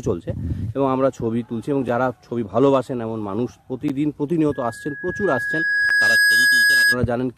চলছে এবং আমরা ছবি তুলছি এবং যারা ছবি ভালোবাসেন এমন মানুষ প্রতিদিন প্রতিনিয়ত আসছেন প্রচুর আসছেন তারা ছবি তুলছেন আপনারা জানেন